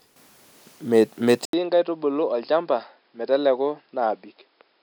Metii nkaitubulu olchamba meteleku naabik.